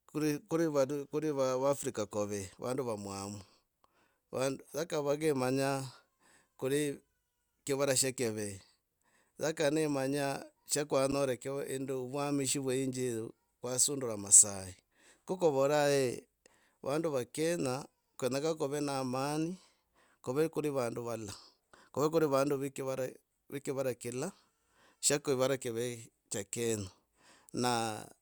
kuri vandu, kuundi vafrika guve vandu vamwamu vandu, ya kavaga imanya kuri kivara sha keve ya kanne imanya shakwanyora nende vwamshi vwe nchi vwasundura masayi. Kho kuvora eeh vandu va kenya kenyakaa kuve na amani kuve kuri vandu valala, kuve kuri vandu ve kivara, vye kivara kilala sha kivara kive cha kenya. Na